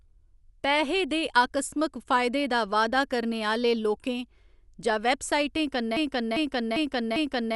पैहे दे आकस्मिक फायदे दा वा'यदा करने आह्‌‌‌ले लोकें जां वैबसाइटें कन्नै